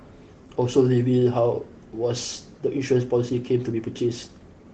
also revealed how was the insurance policies came to be purchased